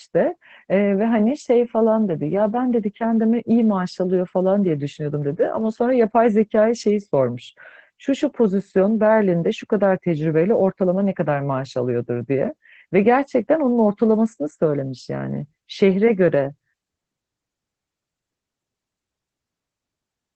işte. Ee, ve hani şey falan dedi. Ya ben dedi kendimi iyi maaş alıyor falan diye düşünüyordum dedi. Ama sonra yapay zekaya şeyi sormuş. Şu şu pozisyon Berlin'de şu kadar tecrübeyle ortalama ne kadar maaş alıyordur diye. Ve gerçekten onun ortalamasını söylemiş yani. Şehre göre.